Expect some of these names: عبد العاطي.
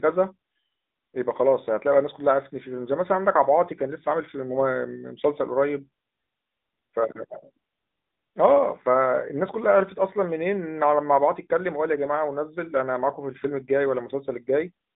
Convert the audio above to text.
كذا يبقى خلاص هتلاقي بقى الناس كلها عرفتني في فيلم زي مثلا عندك عبد العاطي كان لسه عامل في مم- مسلسل قريب اه فالناس كلها عرفت اصلا منين إن على لما بعت اتكلم وقال يا جماعه ونزل انا معاكم في الفيلم الجاي ولا المسلسل الجاي